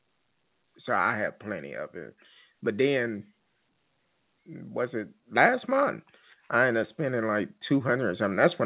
so I had plenty of it. But then, was it last month? I ended up spending like two hundred or something. That's when I got